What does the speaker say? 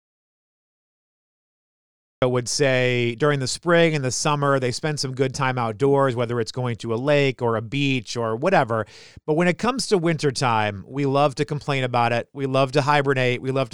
would say during the spring and the summer, they spend some good time outdoors, whether it's going to a lake or a beach or whatever. But when it comes to wintertime, we love to complain about it. We love to hibernate. We love to